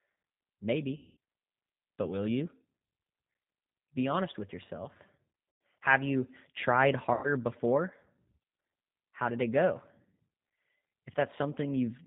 Maybe. But will you? Be honest with yourself. Have you tried harder before? How did it go? If that's something you've